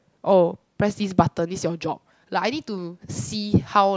oh press this button it's your job like I need to see how